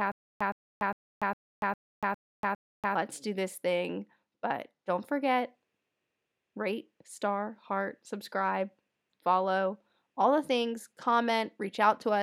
Let's do this thing. But don't forget rate, star, heart, subscribe, follow, all the things, comment, reach out to